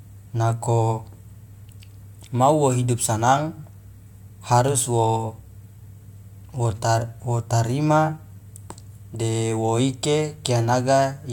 nako mau wo hidup sanang harus wo wo tarima de wo ike kianaga